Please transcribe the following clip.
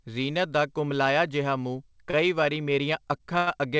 ਜ਼ੀਨਤ ਦਾ ਕੁਮਲਾਇਆ ਜਿਹਾ ਮੂੰਹ ਕਈ ਵਾਰੀ ਮੇਰੀਆਂ ਅੱਖਾਂ ਅੱਗੇ